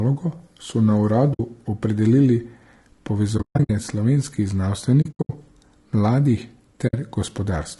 nalogo so na uradu opredelili povezovanje slovenskih znanstvenikov, mladih ter gospodarstva.